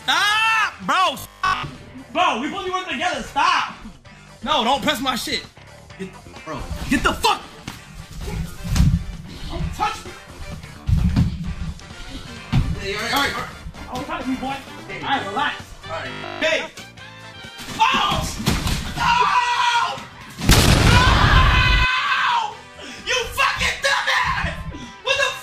Stop, bro. Stop. Bro, we supposed to work together. Stop. No, don't press my shit. Get, bro, get the fuck Hey, all right, all right, all right. I was trying to you, boy. Hey. All right, relax. All right. Okay. oh! You fucking What the